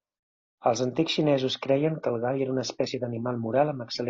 Els antics xinesos creien que el gall era una espècie d'animal moral amb excel·lents